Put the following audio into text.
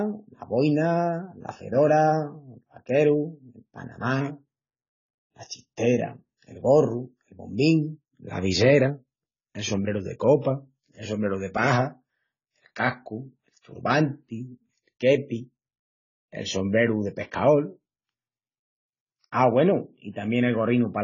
la boina, la fedora, el vaqueru, el panamá, la chistera, el gorru, el bombín, la visera, el sombreru de copa, el sombreru de paja, el cascu, el turbanti, el kepi, el sombreru de pescaol... Á, güenu, i tamién el gorrinu pala